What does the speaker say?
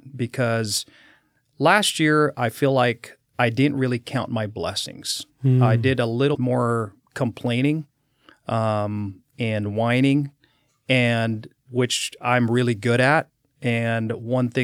because last year I feel like I didn't really count my blessings. Mm. I did a little more complaining um, and whining, and which I'm really good at. And one thing